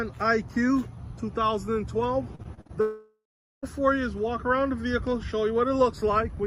IQ 2012. for you is walk around the vehicle, show you what it looks like when